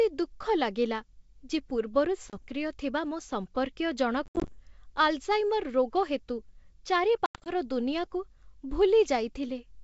ଦୁଃଖ ଲାଗିଲା ଯେ ପୂର୍ବରୁ ସକ୍ରିୟ ଥିବା ମୋ ସମ୍ପର୍କୀୟ ଜଣକ ଆଲ୍‌ଝାଇମର୍ ରୋଗ ହେତୁ ଚାରିପାଖର ଦୁନିଆକୁ ଭୁଲି ଯାଇଥିଲେ।